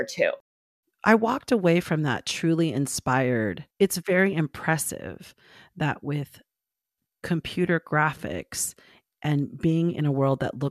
too? I walked away from that truly inspired. It's very impressive that with computer graphics and being in a world that